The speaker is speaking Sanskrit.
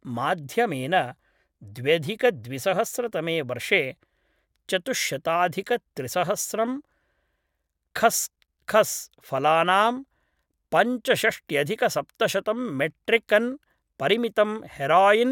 माध्यमेन द्व्यधिकद्विसहस्रतमे वर्षे चतुश्शताधिकत्रिसहस्रं खस्खस् फलानां पञ्चषष्ट्यधिकसप्तशतं मेट्रिक्टन् परिमितं हेरोइन्